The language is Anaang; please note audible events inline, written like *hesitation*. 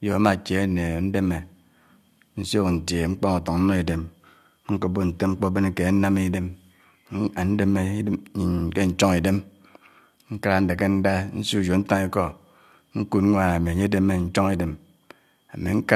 éjò ámáchièlè nè ndèmmè nsuk ntiè nkpàng ntòng mò èdèm nkòkpò ntè mkpò bènèkèd ánám m'idèm ándèmmè *hesitation* kè nchòng idèm nkàrà ndèkè ndá nsuò uyò, ntáng ikó nkud nwàn ámi ányè ádèmmè nchòng idèm ámi nkárá